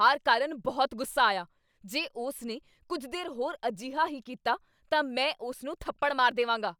ਕਾਰਨ ਬਹੁਤ ਗੁੱਸਾ ਆਇਆ। ਜੇ ਉਸ ਨੇ ਕੁੱਝ ਦੇਰ ਹੋਰ ਅਜਿਹਾ ਹੀ ਕੀਤਾ ਤਾਂ ਮੈਂ ਉਸ ਨੂੰ ਥੱਪੜ ਮਾਰ ਦੇਵਾਂਗਾ।